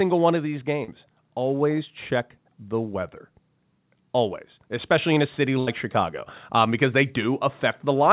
single one of these games, always check the weather always, especially in a city like Chicago, um, because they do affect the lines a